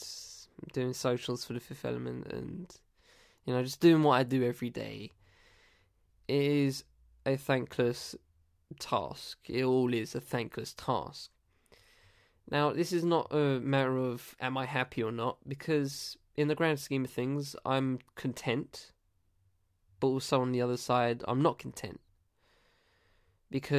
doing socials for the fifth element and you know just doing what i do every day it is a thankless task it all is a thankless task now this is not a matter of am i happy or not because in the grand scheme of things i'm content but also on the other side i'm not content